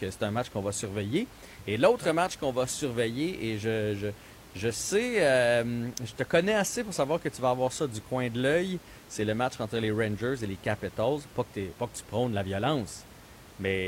c'est un match qu'on va surveiller. Et l'autre match qu'on va surveiller, et je, je je sais, euh, je te connais assez pour savoir que tu vas avoir ça du coin de l'œil. C'est le match entre les Rangers et les Capitals. Pas que, pas que tu prônes la violence. Mais